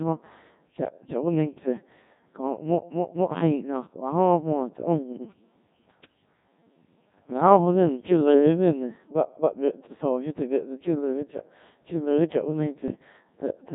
oh cháh-cháh úh naih tsáh ko muoh-muoh ain noh áh joh muoh tsá aum láh oh ngi chiu laih ngi noh bá-báh gie tsáh soh shiu tsá gie tsá chiu lai chá, chiu lai chá uh nain tsá deh